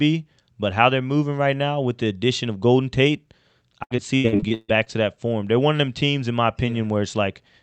be. But how they're moving right now with the addition of Golden Tate, I could see them getting back to that form. They're one of them teams, in my opinion, where it's like